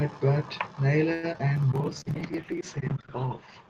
headbutt Meyler and was immediately sent off.